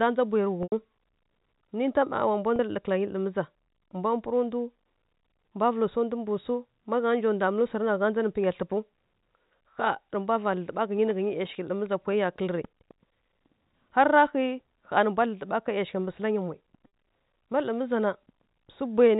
ndwa ndza bwai rǝ ghumǝw. Ninta mma wa mbwa nurǝ lǝ kǝlǝ ghǝnyi lǝ miza. Mbwa mpurǝw ndu, mbwa vǝlǝw swa ndu mbǝ swu, má gha nja ndwa mǝlǝ swara na, gha ndza nǝ mpǝnya thlǝpǝw. Ƙha rǝ mbwa vara dlǝdlǝɓa ghǝnyi nǝ nyi ˈyashighǝ lǝ miza pwai ya kǝlǝ rǝ. Har ra hǝi ƙha nǝ mbwa dlǝdlǝɓa ká ˈyashighǝ mbǝ sǝla nyi mwi. Má lǝ miza na, swu bwayi